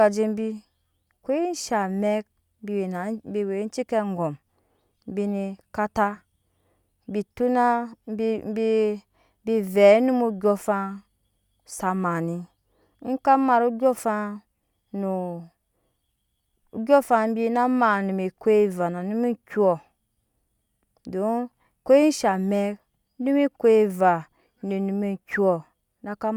agaje bi kai sha mɛk bi we na biwe ciki angom bi ne kata bi tona bibi bi vɛɛ onum ondyonafan sa mat ni e ni tha mat ondyɔɔŋafan noo andyɔoŋfan bi na mat enum me koiva ne num byɔ dom ko sha a mɛk onum me koiva ne num kyɔ na ka